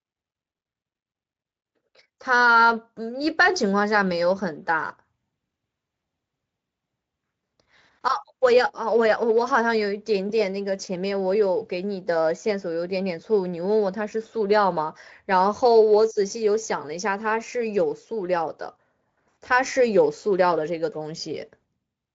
它嗯一般情况下没有很大。我要啊，我要我我好像有一点点那个前面我有给你的线索有点点错误，你问我它是塑料吗？然后我仔细有想了一下，它是有塑料的，它是有塑料的这个东西，